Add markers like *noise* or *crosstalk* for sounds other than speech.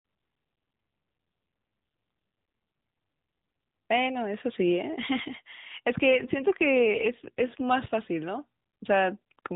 bueno, eso sí, ¿eh? *laughs* Es que siento que es, es más fácil, ¿no? O sea, como